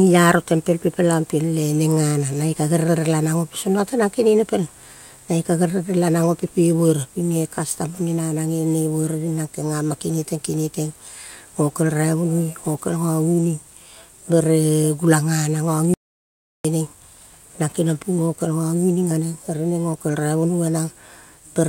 ngeiaro tempel pe pela ong piele neng nganang. Nange ka gerel relanang ompe. Song nanga tenang kene peleng nae gerel relanang ompe pe vere pinge kastam ne nanang vere nang kengama kengetong kengeteng. Ngokel raivonoi ngokel raivonoi ngokel ngangining bere gulang nganang ngangining neng. Nang keniong ping ngokel ngangining aneng ere neng ngokel raivonoi anag. Kere